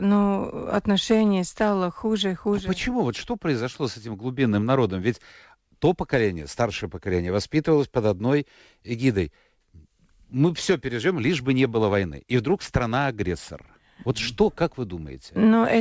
ну, отношение стало хуже, а хуже. А почему? Вот что произошло с этим глубинным народом? Ведь то поколение, старшее поколение, воспитывалось под одной эгидой. Мы все переживем, лишь бы не было войны. И вдруг страна агрессор. Вот что, как вы думаете? Ну,